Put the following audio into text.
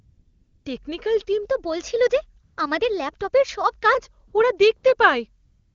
Technical team তো বলছিল যে আমাদের ল্যাপটপের সব কাজ ওরা দেখতে পায়।